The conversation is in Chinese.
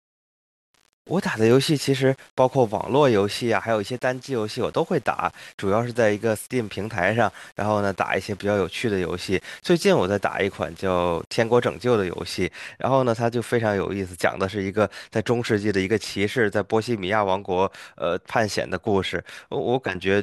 我打的游戏其实包括网络游戏啊，还有一些单机游戏，我都会打，主要是在一个 Steam 平台上，然后呢打一些比较有趣的游戏。最近我在打一款叫《天国拯救》的游戏，然后呢它就非常有意思，讲的是一个在中世纪的一个骑士在波西米亚王国呃探险的故事。我我感觉